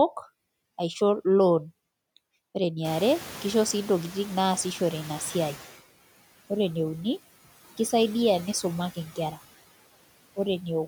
aisho loan. Ore eniare kisho sii intokitin naasishore ina siai, ore ene uni kisaidia nisumaki inkera. Ore ene